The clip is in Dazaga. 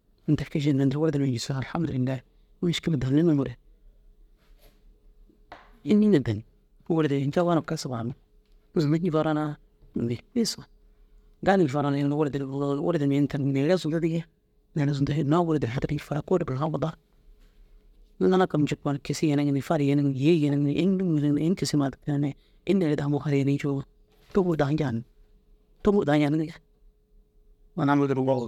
Inta kiši numa duro ini tira wurde numa gisoo alhamdulilay mîškila danni nuŋoore înni na danni. Kôoli ncawoo na kassi baammi. Zuntu ncufaroo na nûŋummi kui usso. Gal ni fa na yen wurde nuruu wurde numa ini tira neere zuntu dige, neere zuntu hinnoo wurde ini tira ncufaroo kôoli. Ŋila kam ncikoo na kisim yeniŋ ni, fari yeniŋ, yê yeniŋ, înni gisoo na ini kisima ini ini neere daguma fari yenii ncoo tômur daa ncawinni, tômur daa ncawinni dige. Unnu duro